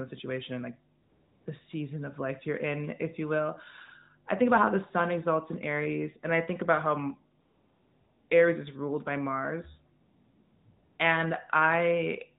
the situation and like the season of life you're in, if you will. I think about how the sun exalts in Aries, and I think about how Aries is ruled by Mars. And I,